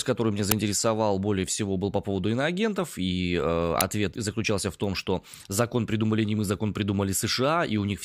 который меня заинтересовал более всего, был по поводу иноагентов, и э, ответ заключался в том, что закон придумали не мы, закон придумали США, и у них